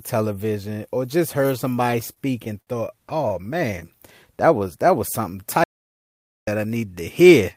television, or just heard somebody speak and thought, "Oh man, that was that was something tight. that I needed to hear."